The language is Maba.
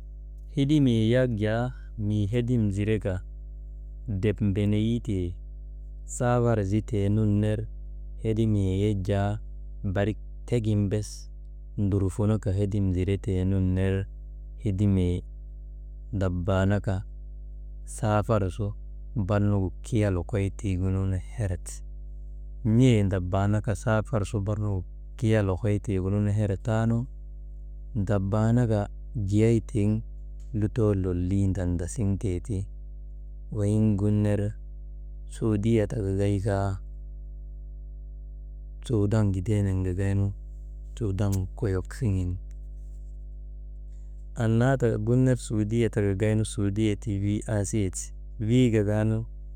Hedimee yak jaa mii hedim zireka drep mbeneyitee saawar ziteenun ner, hedimee yak jaa barik tegin ndurfunoka hedim ziretee nun ner hedimee ndabaasaka saafar su bar nugu kiya lokoy tiigunu herti, n̰ee ndabaanaka bar nugu saafar su lokoy tiigunu hertaanu, ndabaanaka giyay tiŋ lutoo lolii ndandasiŋtee ti, weyin gun ner suudiya ta gagaykaa, suudan gideenak gagaynu, suudan gu koyok siŋen, annaa taka gun ner suudiya gagaynu, suudiya tii wii aasia ti, wii gagaanu